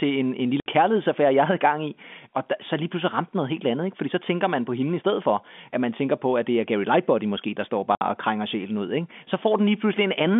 til en, en lille kærlighedsaffære, jeg havde gang i, og da, så lige pludselig ramte noget helt andet, ikke? fordi så tænker man på hende i stedet for, at man tænker på, at det er Gary Lightbody måske, der står bare og krænger sjælen ud. Ikke? Så får den lige pludselig en anden